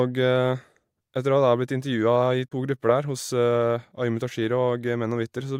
Og etter å ha da blitt intervjua i to grupper der, hos Ayumu Tashiro og G Menno Witter, så